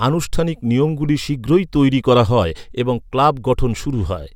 আনুষ্ঠানিক নিয়মগুলি শীঘ্রই তৈরি করা হয় এবং ক্লাব গঠন শুরু হয়।